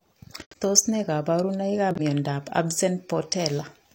Tos ne kaborunoikab miondop absent patella?